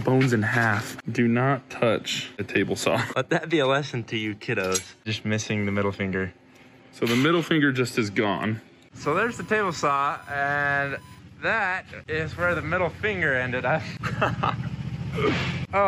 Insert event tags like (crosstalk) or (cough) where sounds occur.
bones in half. Do not touch a table saw. (laughs) Let that be a lesson to you kiddos. Just missing the middle finger. So the middle finger just is gone. So there's the table saw, and that is where the middle finger ended up. (laughs) oh,